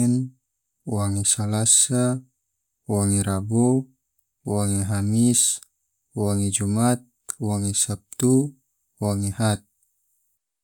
wange salasa, wange rabo, wange hamis, wange jumat, wange sabtu, wange had.